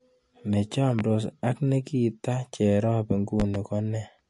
Ne chomndos ak nikita cherop inguni konee